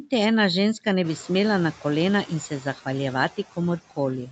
niti ena ženska ne bi smela na kolena in se zahvaljevati komurkoli.